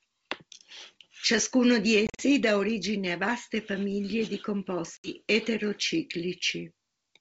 Ciascuno di essi dà origine a vaste famiglie di composti eterociclici.